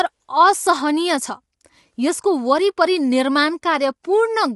असहनीय छ, यसको वरिपरि निर्माण कार्य पूर्ण